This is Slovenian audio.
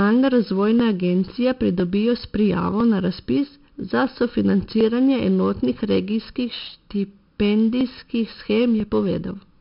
razvojne agencije pridobijo s prijavo na razpis za sofinanciranje enotnih regijskih štipendijskih shem, je povedal.